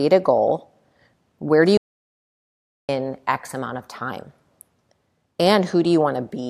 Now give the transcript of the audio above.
a goal. Where do you in X amount of time? and who do you want to be